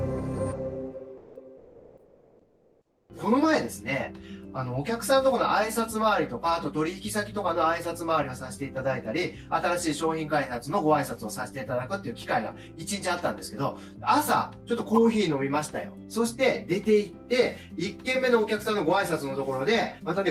ですね、あの、お客さんとこの挨拶回りとか、あと取引先とかの挨拶回りをさせていただいたり、新しい商品開発のご挨拶をさせていただくっていう機会が一日あったんですけど、朝、ちょっとコーヒー飲みましたよ。そして、出て行って、一軒目のお客さんのご挨拶のところで、またね、